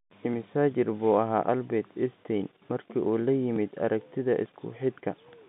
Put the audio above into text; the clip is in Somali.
Immisa jir buu ahaa Albert Einstein markii uu la yimid aragtida isku-xidhka?